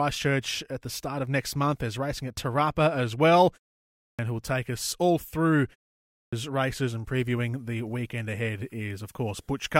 Christchurch at the start of next month. There's racing at Te Rapa as well. man who will take us all through those races and previewing the weekend ahead is, of course, Butch